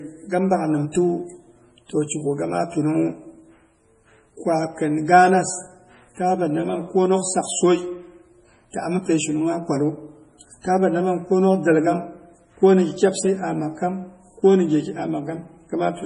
gam bak nimtawu, toh kigu gama pinungnwu, kwakin gaanas tabina mang kwonok saksoi ti ami peishinungha kwalu. Tabinna mang kwonok dilgam ko ni ki kyapsi ah makgham koni gheki ah makgam